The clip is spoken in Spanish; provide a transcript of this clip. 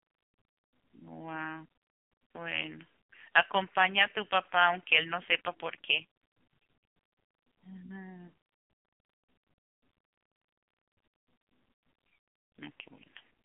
Wow, bueno. Acompaña a tu papá aunque él no sepa por qué. Ujú. Ah, qué bueno.